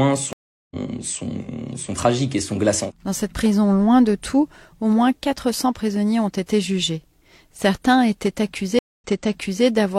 sont, sont, sont, tragiques et sont glaçants. Dans cette prison loin de tout, au moins 400 prisonniers ont été jugés. Certains étaient accusés d'avoir